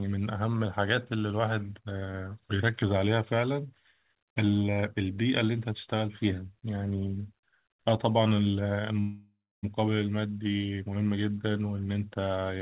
من أهم الحاجات اللي الواحد آه، بيركز عليها فعلا ال- البيئة اللي انت هتشتغل فيها يعني اه طبعا ال- المقابل المادي مهم جدا وان انت